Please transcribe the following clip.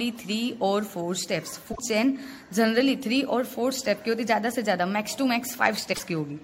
three और four steps chain generally three और four step की होती ज़्यादा से ज़्यादा max to max five steps की होगी